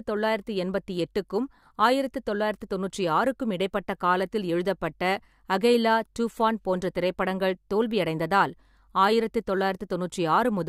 தொள்ளாயிரத்தி என்பத்தி எட்டுக்கும் ஆயிரத்து தொள்ளாயிரத்தி தொண்ணூற்றி ஆறுக்கும் இடைப்பட்ட காலத்தில் எழுதப்பட்ட அகெய்லா, டூஃபான் போன்ற திரைப்படங்கள் தோல்வியடைந்ததால், ஆயிரத்து தொள்ளாயிரத்தி தொண்ணூற்றி ஆறு